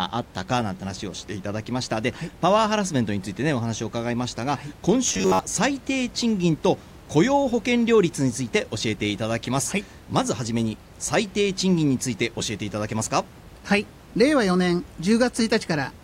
があったかなんて話をしていただきましたで、はい、パワーハラスメントについてねお話を伺いましたが、今週は最低賃金と雇用保険料率について教えていただきます、まずはじめに最低賃金について教えていただけますかはい令和4年10月1日から